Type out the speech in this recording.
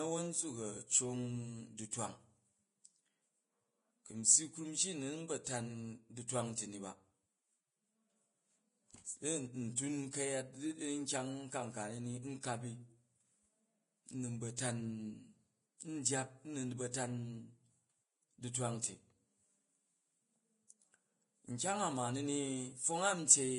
na̱won nzuk a̱ cong du̱twang ku n byyi krum ji n nun batan du̱twang ti ni ba, sei ntun ka̱yat nkyang ka ka ni ni n kap i n nu ba̱ tan, n dyap n nun ba̱tan du̱twang ti nkyang a ma nini, pfwong ntyei